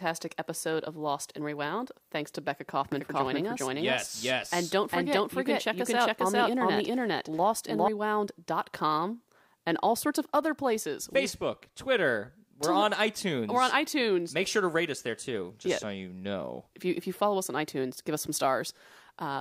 fantastic episode of Lost and Rewound. Thanks to Becca Kaufman for joining us. Yes. And don't forget, you can check us out on the internet, lostandrewound.com, and all sorts of other places. Facebook, Twitter. We're on iTunes. We're on iTunes. Make sure to rate us there too, just Yeah. so you know. If you if you follow us on iTunes, give us some stars. Uh,